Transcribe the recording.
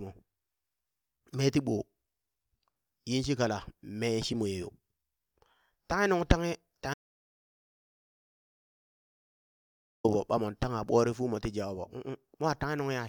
shimo meeti ɓoo, yinshikala meeŋ shimoe yo tanghe nuŋ tanghe tanghe ɓo ɓamon tangha ɓore fumo ti jawa ɓo, ung'ung mwa tanghe nungha